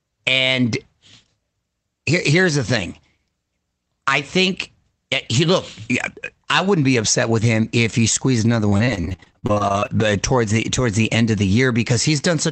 And here, here's the thing. I think eh, he look. I wouldn't be upset with him if he squeezed another one in, but, but towards the towards the end of the year because he's done such